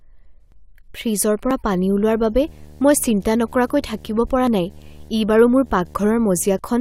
ফ্ৰিজৰ পৰা পানী ওলোৱাৰ বাবে মই চিন্তা নকৰাকৈ থাকিব পৰা নাই ই বাৰু মোৰ পাকঘৰৰ মজিয়াখন